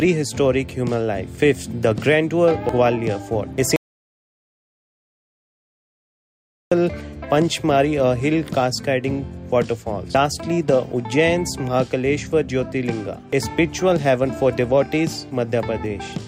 prehistoric human life. Fifth, the Grand Tour Gwalior Fort, a symbol Trunkal Panchmari, a hill cascading waterfalls. Lastly, the Ujjain's Mahakaleshwar Jyotirlinga, a spiritual heaven for devotees, Madhya Pradesh.